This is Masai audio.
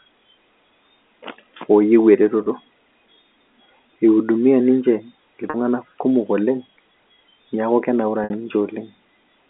ooyieu eretoto, eidumia ninche iltunganak kumok oleng, neeku kenaura ninche oleng.